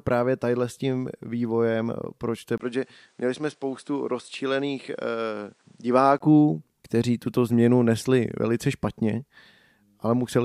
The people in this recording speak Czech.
právě tadyhle s tím vývojem, proč to je, protože měli jsme spoustu rozčílených e, diváků, kteří tuto změnu nesli velice špatně, ale museli